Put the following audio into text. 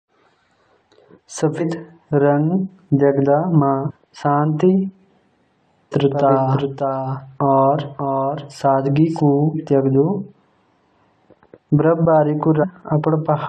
सफेद रंग देखदा म शांति, पवित्रता और सादगी क देखदा। बर्फबारी क अपण